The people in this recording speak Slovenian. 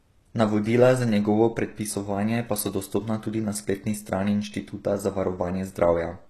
Navodila za njegovo predpisovanje pa so dostopna tudi na spletni strani Inštituta za varovanje zdravja.